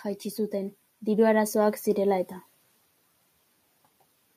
jaitsi zuten diru arazoak zirela eta.